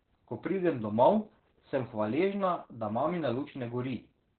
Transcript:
Ko pridem domov, sem hvaležna, da mamina luč ne gori.